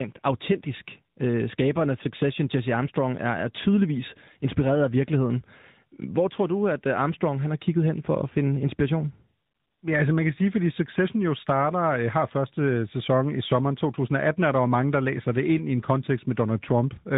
autentisk. Øh, skaberen af Succession, Jesse Armstrong, er, er tydeligvis inspireret af virkeligheden. Hvor tror du, at Armstrong han har kigget hen for at finde inspiration? Ja, altså man kan sige, fordi Succession jo starter, øh, har første øh, sæson i sommeren 2018, er der jo mange, der læser det ind i en kontekst med Donald Trump,